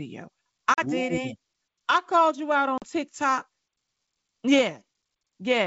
video? I didn't. Ooh. I called you out on TikTok. Yeah. Yeah.